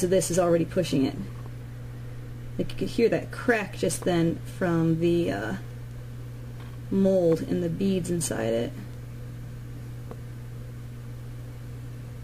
of this is already pushing it. Like you could hear that crack just then from the uh, mold and the beads inside it.